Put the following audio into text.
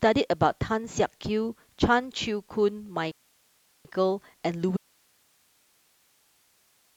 studied about Tan Siak Kew Chan Chew Koon Michael and Louis